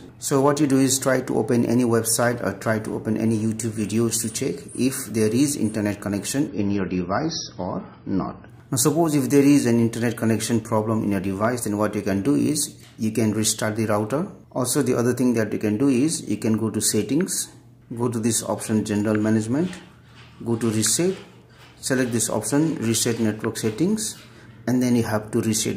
so what you do is try to open any website or try to open any YouTube videos to check if there is internet connection in your device or not. Now suppose if there is an internet connection problem in your device then what you can do is you can restart the router. Also the other thing that you can do is you can go to settings, go to this option general management, go to reset, select this option reset network settings and then you have to reset